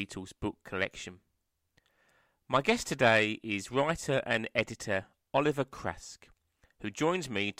Beatles book collection. My guest today is writer and editor Oliver Craske, who joins me to